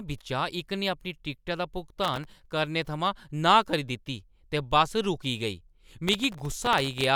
बिच्चा इक ने अपनी टिकटा दा भुगतान करने थमां नांह् करी दित्ती ते बस्स रुकी गेई। मिगी गुस्सा आई गेआ